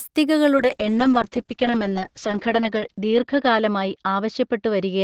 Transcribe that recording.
തസ്തികകളുടെ എണ്ണം വർധിപ്പിക്കണമെന്ന് സംഘടനകൾ ദീർഘകാലമായി ആവശ്യപ്പെട്ടു